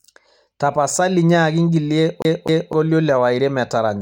tapasali nyaaki ng'ilie osinkolio le Wyre metaranya